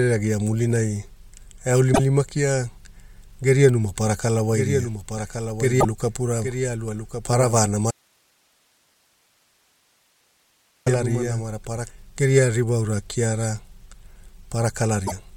verereagia mulinai e aunilimalima kia geria alualu kapura para va namaria kala wairia geria alualu kapura gerkia numa para kalaria geria ririwa aura para kalaria